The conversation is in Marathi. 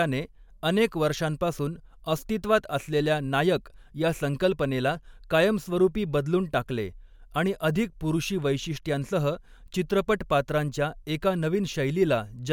अनेक वर्षांपासून अस्तित्वात असलेल्या नायक या संकल्पनेला कायमस्वरूपी बदलून टाकले आणि अधिक पुरुषी वैशिष्ट्यांसह, चित्रपट पात्रांच्या एका नवीन शैलीला